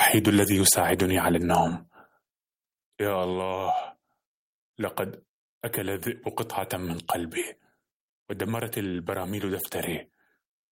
الوحيد الذي يساعدني على النوم يا الله لقد أكل الذئب قطعة من قلبي ودمرت البراميل دفتري